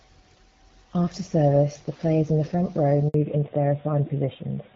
After service, the players in the front row move into their assigned positions.